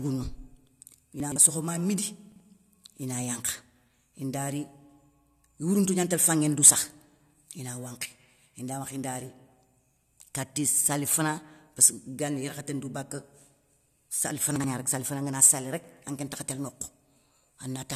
tougounou, ina sokho ma midi, ina yankha inda ri. i wurounto gnatél fanŋé, ndou sakh, ina wankhi, inda wankhi inda ri, kati sali fana, passkeu gani yarkhaté ndou bakeu salifana gna rek, salifana ngana sali rek, anké ntakha télé nokhou, ana takhou